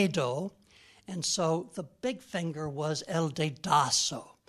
dedo, and so the big finger was el dedazo.